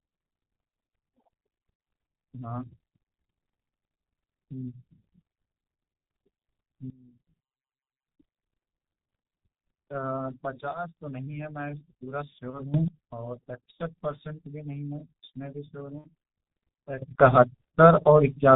हाँ हम्म, हम्म, पचास तो नहीं है मैं पूरा श्योर हूँ और इकसठ परसेंट भी नहीं है इसमें भी श्योर हूँ इकहत्तर और इक्यासी